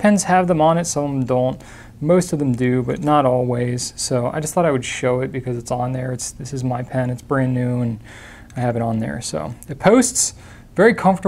pens have them on it, some of them don't. Most of them do, but not always. So I just thought I would show it because it's on there. It's This is my pen. It's brand new. and I have it on there. So it posts, very comfortable